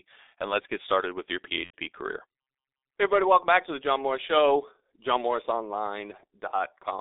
and let's get started with your PHP career. Hey, everybody, welcome back to the John Morris Show, johnmorrisonline.com.